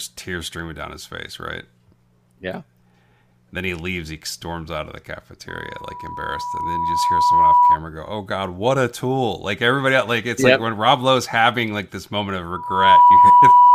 tears streaming down his face, right? Yeah then he leaves. He storms out of the cafeteria, like embarrassed. And then you just hear someone off camera go, "Oh God, what a tool!" Like everybody, else, like it's yep. like when Rob Lowe's having like this moment of regret. You hear